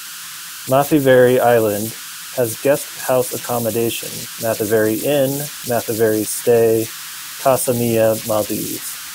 Mathiveri island has guest house accommodation Mathiveri inn, Mathiveri stay, Casa Mia Maldives.